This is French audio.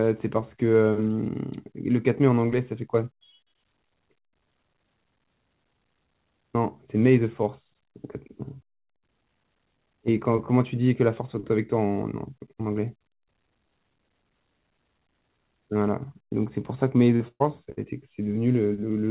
Euh, c'est parce que euh, le 4 mai en anglais, ça fait quoi? Non, c'est May the Force. Et quand- comment tu dis que la force soit avec toi en, en- en anglais? Voilà. Donc c'est pour ça que May the Force, ça a été- c'est devenu le, le- le